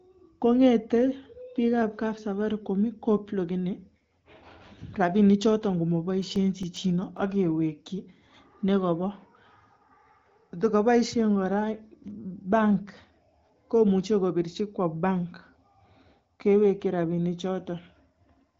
kong'ete bikab kap Safaricom koblokeni rabinichoton komoboishen chichino ak kewekyi nekobo, ndokoboishen kora bank komuche kobirchi kwoo bank kewekyin rabini choton.